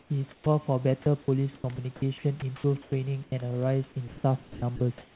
its called for better police communication improved training and a rise in staff numbers